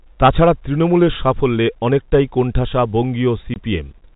তাছাড়া তৃণমূলের সাফল্যে অনেকটাই কোণঠাসা বঙ্গীয় সিপিএম